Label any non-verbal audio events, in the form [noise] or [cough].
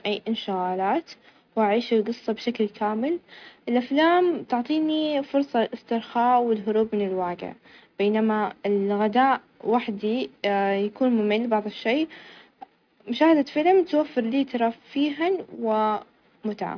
المشاعر من نبرة الصوت، المكالمات [hesitation] تتيح لنا التفاعل بشكل أسرع ،وتوظيح الأفكار ،بينما الرسايل النصية عملية، لأن المكالمات تعطي عمقًا أكبر للمحادثة.